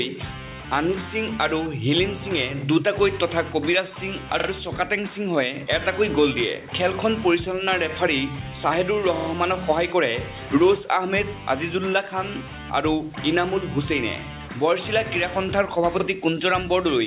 আনীপ সিং আৰু হিলিম সিঙে দুটাকৈ তথা কবিৰাজ সিং আৰু চকাটেং সিংহই এটাকৈ গ'ল দিয়ে খেলখন পৰিচালনাৰ ৰেফাৰী শ্বাহেদুৰ ৰহমানক সহায় কৰে ৰোজ আহমেদ আজিজুল্লাহ খান আৰু ইনামুল হুছেইনে বৰচিলা ক্ৰীড়া সন্থাৰ সভাপতি কুঞ্জৰাম বৰদলৈ